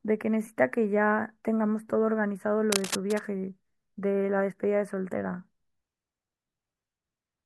de que necesita que ya tengamos todo organizado lo de su viaje, de la despedida de soltera,